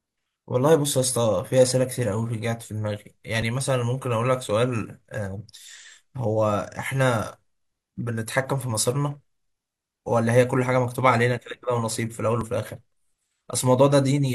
والله بص يا اسطى في اسئله كتير قوي رجعت في دماغي يعني مثلا ممكن اقول لك سؤال آه، هو احنا بنتحكم في مصيرنا ولا هي كل حاجه مكتوبه علينا كده كده ونصيب في الاول وفي الاخر اصل الموضوع ده ديني